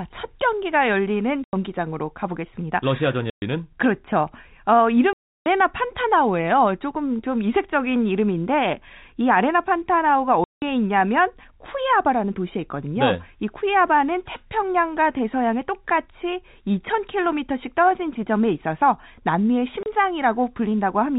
첫 경기가 열리는 경기장으로 가보겠습니다. 러시아전이 열리는? 그렇죠. 어, 이름이 아레나 판타나우예요. 조금 좀 이색적인 이름인데 이 아레나 판타나우가 어디에 있냐면 쿠이아바라는 도시에 있거든요. 네. 이 쿠이아바는 태평양과 대서양에 똑같이 2,000km씩 떨어진 지점에 있어서 남미의 심장이라고 불린다고